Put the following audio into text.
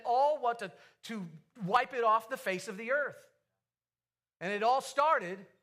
all want to, to wipe it off the face of the earth. And it all started